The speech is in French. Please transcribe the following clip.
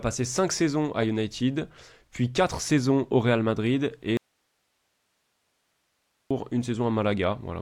passer cinq saisons à United, puis quatre saisons au Real Madrid et Hambourg, une saison à Malaga, voilà